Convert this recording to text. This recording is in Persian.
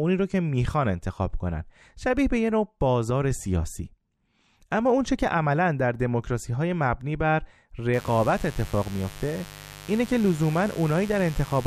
اونی رو که میخوان انتخاب کنن شبیه به یه نوع بازار سیاسی اما اونچه که عملا در دموکراسی های مبنی بر رقابت اتفاق میافته اینه که لزوما اونایی در انتخابات